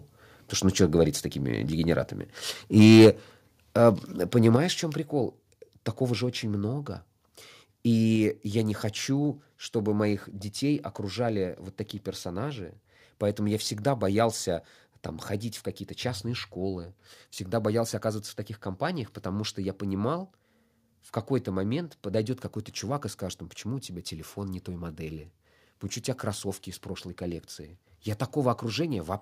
Потому что ну что говорить с такими дегенератами. И э, понимаешь, в чем прикол? Такого же очень много. И я не хочу, чтобы моих детей окружали вот такие персонажи, поэтому я всегда боялся там ходить в какие-то частные школы, всегда боялся оказываться в таких компаниях, потому что я понимал, в какой-то момент подойдет какой-то чувак и скажет, ну почему у тебя телефон не той модели, почему у тебя кроссовки из прошлой коллекции. Я такого окружения